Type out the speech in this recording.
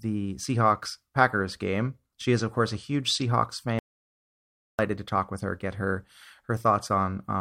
the Seahawks Packers game. She is, of course, a huge Seahawks fan, delighted to talk with her, get her her thoughts on